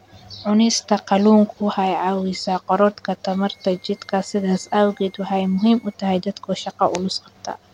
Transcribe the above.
Cunista kalluunku waxa ay caawisaa korodhka tamarta jidhka, sidaas awgeed waxa ay muhiim u tahay dadka shaqo culus qabta.